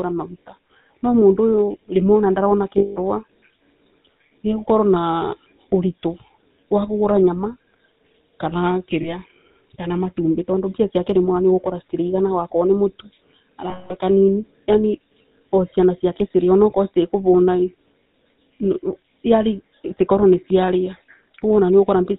maguta nomũndũ ũyũ rĩmwe ndarona kĩbarũa nigũkorwo na ũritũ wa kũgũra nyama kana matumbĩ tondũ mbia ciake rĩũ itiraigana wakorwo nĩ mũtu aragũra kanini yaani ociana ciake cirĩe onawakorwo itĩkũhũna rĩ cikorwe nĩciarĩa ,kwoguo nĩũgũkora mbia